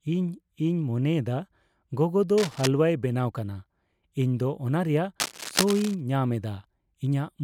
ᱤᱧ ᱤᱧ ᱢᱚᱱᱮ ᱮᱫᱟ ᱜᱚᱜᱚ ᱫᱚ ᱦᱟᱞᱩᱣᱟᱭ ᱵᱮᱱᱟᱣ ᱠᱟᱱᱟ ᱾ᱤᱧ ᱫᱚ ᱚᱱᱟ ᱨᱮᱭᱟᱜ ᱥᱚᱧ ᱧᱟᱢ ᱮᱫᱟ ᱤᱧᱟᱜ